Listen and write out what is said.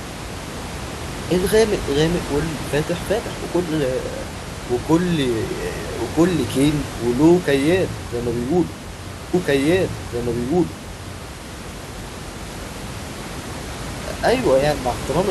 الغامق غامق والفاتح فاتح وكل وكل وكل كيل وله كيال زي ما بيقولوا ايوه يعني مع احترامي